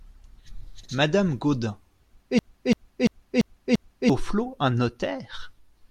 Madame Gaudin Et aux flots un notaire !